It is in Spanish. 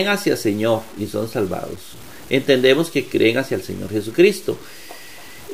hacia el Señor y son salvados. Entendemos que creen hacia el Señor Jesucristo.